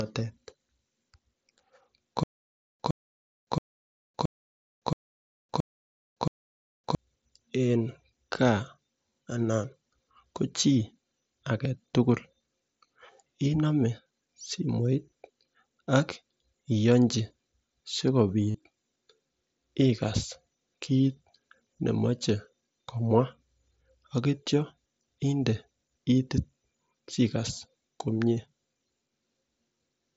notet, en gaa anan ko chii agetugul inome ak iyonchi sikobit igas kiit nemoche komwaa ak kityo indee itit sikobit igas komyee,